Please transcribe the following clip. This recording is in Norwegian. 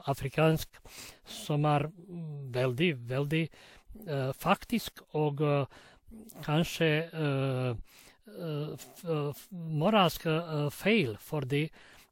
afrikansk, som er veldig, veldig faktisk og kanskje f f moralsk feil, fordi